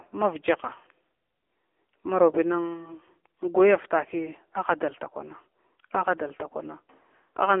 mavgiha marob nn gwayav taki aha dal takwanaha dal takwana aha